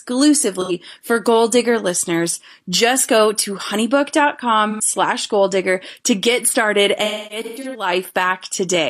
exclusively for Goal Digger listeners. Just go to honeybook.com slash goal digger to get started and get your life back today.